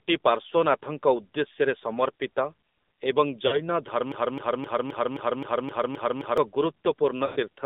ପାର୍ଶ୍ୱନାଥଙ୍କ ଉଦ୍ଦେଶ୍ୟରେ ସମର୍ପିତ ଏବଂ ଜୈନ ଏକ ଗୁରୁତ୍ୱପୂର୍ଣ୍ଣ